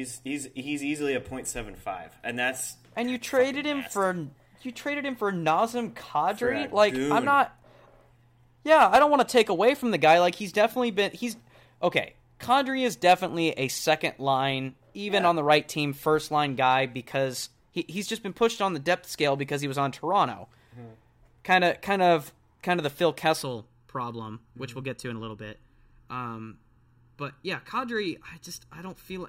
he's he's he's easily a point seven five, and that's and you traded him nasty. for you traded him for Nazem Kadri. For like I'm not. Yeah, I don't want to take away from the guy. Like he's definitely been he's okay. Kadri is definitely a second line, even yeah. on the right team, first line guy because he, he's just been pushed on the depth scale because he was on Toronto. Mm-hmm. Kind of, kind of, kind of the Phil Kessel problem, which mm-hmm. we'll get to in a little bit. Um, but yeah, Kadri, I just I don't feel like